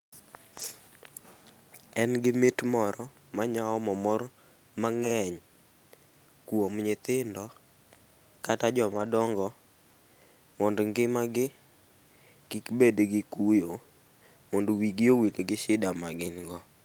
En gi mit moro ma nya omo mor mang'eny kuom nyithindo kata jomadongo mondo ngimagi kik bed gi kuyo mondo wigi owil gi shida magin go.